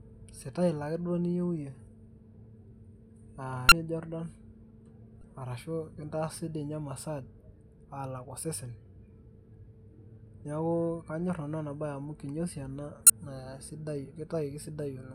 sitail ake duo niyieu yie. Ah Jordan, arashu kintaasi tinye masaj, alak osesen. Neeku kanyor nanu ena bae amu kinyosi ena nasidai kitayu kadidai oleng'.